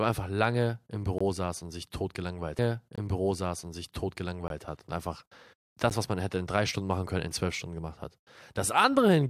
man einfach lange im Büro saß und sich tot gelangweilt hat und einfach das, was man hätte in drei Stunden machen können, in zwölf Stunden gemacht hat. Das andere